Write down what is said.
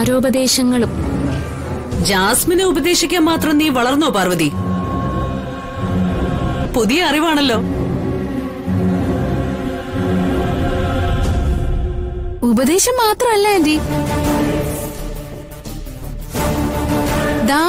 സാരോപദേശങ്ങളും ജാസ്മിനെ ഉപദേശിക്കാൻ മാത്രം നീ വളർന്നോ പാർവതി പുതിയ അറിവാണല്ലോ ഉപദേശം മാത്രമല്ല ആന്റി